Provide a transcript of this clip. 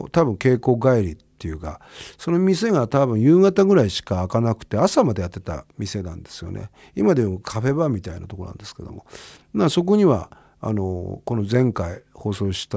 多分稽古帰りっていうかその店が多分夕方ぐらいしか開かなくて朝までやってた店なんですよね今でもカフェバーみたいなとこなんですけどもなそこにはあのこの前回放送した